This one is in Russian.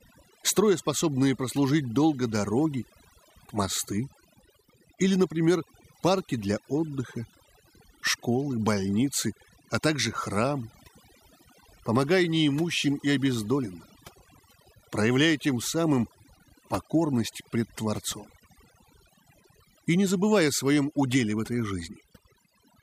строя способные прослужить долго дороги, мосты или, например, парки для отдыха, школы, больницы, а также храмы. Помогай неимущим и обездоленным, проявляя тем самым покорность пред Творцом и не забывай о своем уделе в этой жизни.